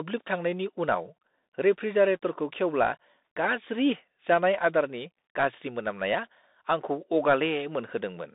मोब्लिब थांनायनि उनाव रेफ्रिजारेटरखौ खेवब्ला गाज्रि जानाय आदारनि गाज्रि मोनामनाया आंखौ अगाले मोनहोदोंमोन।